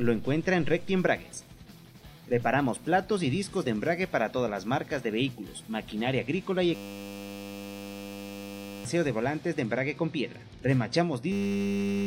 lo encuentra en Recti Embragues. Reparamos platos y discos de embrague para todas las marcas de vehículos, maquinaria agrícola y balanceo de volantes de embrague con piedra. Remachamos discos con